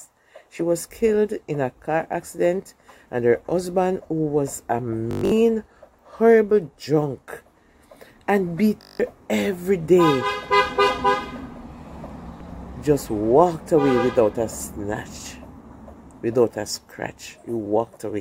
She was killed in a car accident and her husband, who was a mean, horrible drunk, and beat her every day just walked away without a snatch, without a scratch. You walked away